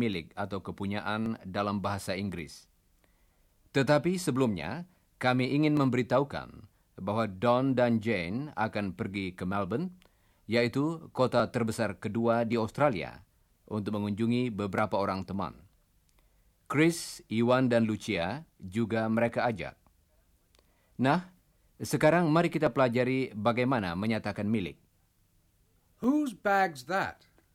milik atau kepunyaan dalam bahasa Inggris. Tetapi sebelumnya, kami ingin memberitahukan bahwa Don dan Jane akan pergi ke Melbourne, yaitu kota terbesar kedua di Australia, untuk mengunjungi beberapa orang teman. Chris, Iwan, dan Lucia juga mereka ajak. Nah, sekarang mari kita pelajari bagaimana menyatakan milik. Whose bag's that?